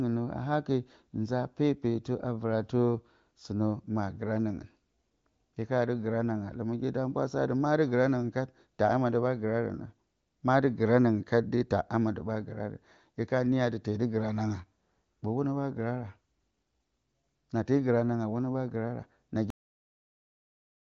angɨn nǝ a hake, nza pepetǝ vɨratǝ, sɨnǝ ma a gɨra nǝngɨn. Hye ka gɨra nanga, lǝmǝgye da hǝmɨnpwa a sa atɨ. ma dɨ gɨra nǝngɨn kat, taa ama dǝ ɓa gɨrarǝn. Ma dɨ gɨra nǝngɨn kat de taa ama dǝ ɓa gɨrarǝn. Hye ka niyo a dɨ te dɨ gɨra nanga, ɓǝ wono ɓa gɨrara? Na te gɨra anga, wono ɓa gɨrara? Nagi tee